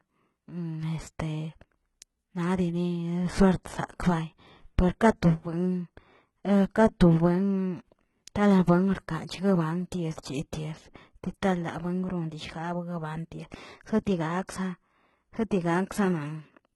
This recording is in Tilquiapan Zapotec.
nadene suert sak bay, per kato buen kato buen talabun rkachegaban yechities titalabuengronyishgaw lababantiaꞌ, sotigaksa sotigasanan